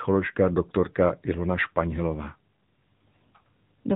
psycholožka doktorka Ilona Španělová.